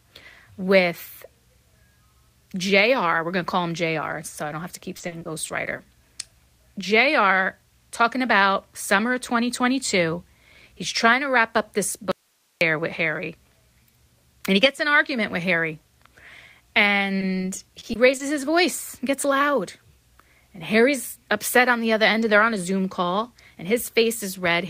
with JR, we're going to call him JR so I don't have to keep saying ghostwriter. JR talking about summer of 2022 He's trying to wrap up this book, Spare, with Harry. And he gets an argument with Harry. And he raises his voice, gets loud. And Harry's upset on the other end. They're on a Zoom call, and his face is red,